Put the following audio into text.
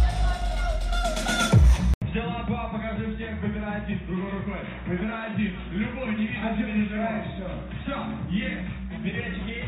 Взяла два, покажи всем, выбирай один, другой рукой. Выбирай один, любой, не видно. Один выбираешь, все. Все, есть, билетик есть.